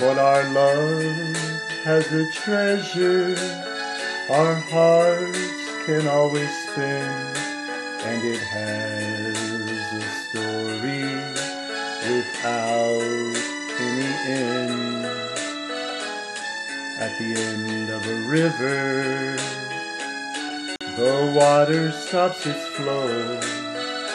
But our love has a treasure our hearts can always spin, and it has a story without any end at the end of a river. The water stops its flow